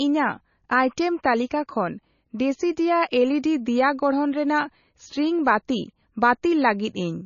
ᱤᱧᱟᱜ ᱟᱭᱴᱮᱢ ᱛᱟᱹᱞᱤᱠᱟ ᱠᱷᱚᱱ ᱰᱮᱥᱤᱰᱤᱭᱟ ᱮᱞᱹᱤᱹᱰᱤ ᱫᱤᱭᱟ ᱜᱚᱲᱦᱚᱱ ᱨᱮᱱᱟᱜ ᱤᱥᱴᱨᱤᱝ ᱵᱟᱹᱛᱤ ᱵᱟᱹᱛᱤᱞ ᱞᱟᱹᱜᱤᱫ ᱤᱧ ᱾